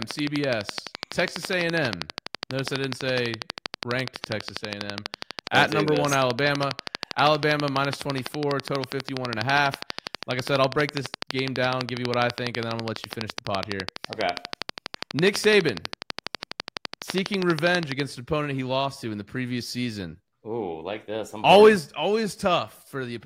CBS, Texas A&M. Notice I didn't say ranked Texas A&M at number this. one Alabama. Alabama minus 24, total 51 and a half. Like I said, I'll break this game down, give you what I think, and then I'm gonna let you finish the pot here. Okay. Nick Saban seeking revenge against an opponent he lost to in the previous season. Oh, like this. I'm always, playing. always tough for the